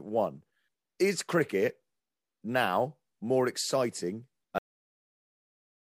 Is cricket now more exciting